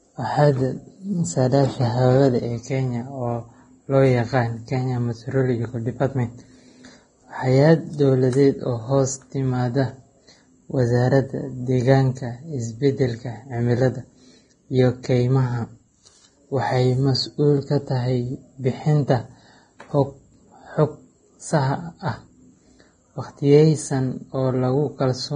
Waaxda Saadaasha Hawada ee Kenya, oo loo yaqaan Kenya Meteorological Department , waa hay’ad dowladeed oo hoos timaadda Wasaaradda Deegaanka, Isbeddelka Cimilada, iyo Kaymaha. Waxay mas’uul ka tahay bixinta xog saxa ah, waqtiyeysan, oo lagu